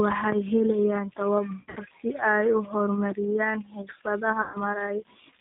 waxay helayaan tababar si ay u horumariyaan xirfadaha maaraynta